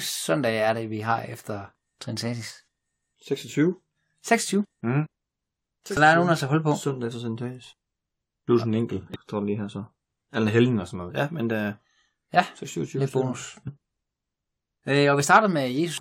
søndage er det, vi har efter Trinitatis? 26. 26? Mm. 26. der er nogen, der tager hul på. Søndag efter Trinitatis. Plus en enkelt tror jeg lige her så. Eller en helgen og sådan noget. Ja, men der Ja, 26, lidt bonus. Øh, og vi starter med Jesus